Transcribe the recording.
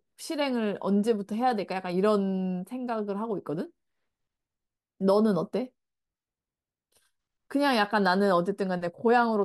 실행을 언제부터 해야 될까? 약간 이런 생각을 하고 있거든? 너는 어때? 그냥 약간 나는 어쨌든 간에 고향으로